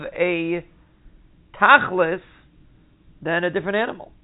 a tachlis than a different animal.